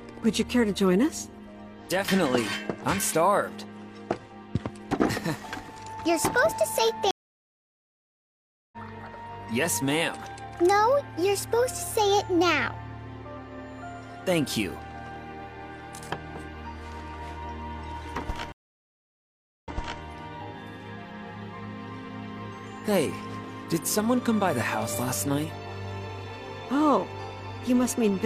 Would you care to join us? Definitely. I'm starved. You're supposed to say thank Yes, ma'am. No, you're supposed to say it now. Thank you. Hey, did someone come by the house last night? Oh, you must mean